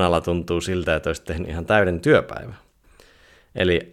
tuntuu siltä, että olisit tehnyt ihan täyden työpäivän. Eli